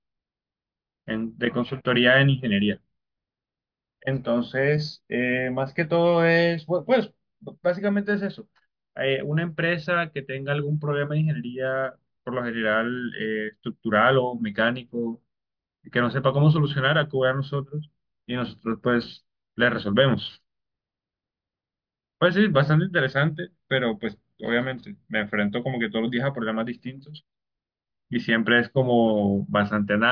en- de consultoría en ingeniería. Entonces, eh, más que todo es, bu- pues, básicamente es eso. Eh, una empresa que tenga algún problema de ingeniería, por lo general, eh, estructural o mecánico, que no sepa cómo solucionar, acude a nosotros y nosotros, pues, le resolvemos. Pues sí, bastante interesante, pero pues, obviamente, me enfrento como que todos los días a problemas distintos y siempre es como bastante